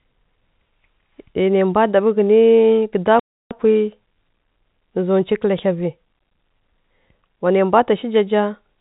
ˈyi nai mbwa daɓǝ ghǝni gǝdakwi nǝ za unci kǝlǝ thlya vǝ, wa nai mbwa tá shi jaja,